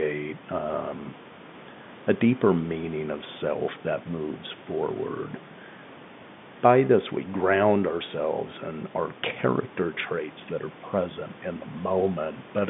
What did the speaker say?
create um, a deeper meaning of self that moves forward. By this, we ground ourselves and our character traits that are present in the moment, but